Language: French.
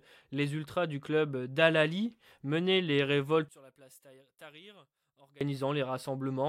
les ultras du club Dalali menaient les révoltes sur la place Tahrir, organisant les rassemblements